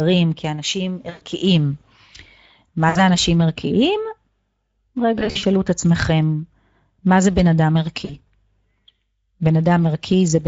אחרים כאנשים ערכיים. מה זה אנשים ערכיים? רגע, תשאלו את עצמכם, מה זה בן אדם ערכי? בן אדם ערכי זה בן